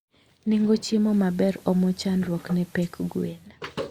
Nengo chiemo maber omo chandruok ne pek gwen